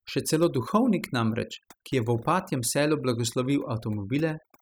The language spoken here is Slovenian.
Še celo duhovnik namreč, ki je v Opatjem selu blagoslovil avtomobile,